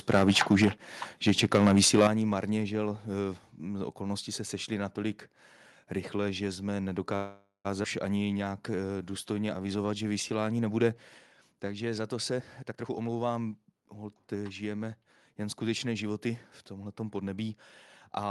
zprávičku, že, že čekal na vysílání marně, že okolnosti se sešly natolik, rychle, že jsme nedokázali už ani nějak eh, důstojně avizovat, že vysílání nebude. Takže za to se tak trochu omlouvám, hold, eh, žijeme jen skutečné životy v tomhle podnebí a